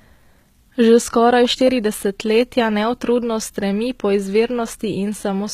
Že skoraj štiri desetletja neutrudno stremi po izvirnosti in